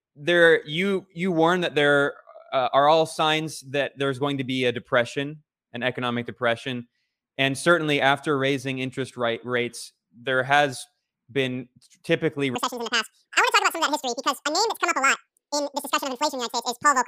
there, you you warn that there uh, are all signs that there's going to be a depression, an economic depression, and certainly after raising interest rate rates, there has been typically recessions in the past. I want to talk about some of that history because a name that's come up a lot in this discussion of inflation in the United States is Paul Volcker,